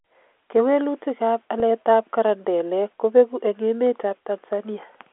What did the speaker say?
Kewelutikap aletap karandelek kopeku eng' emetap Tanzania?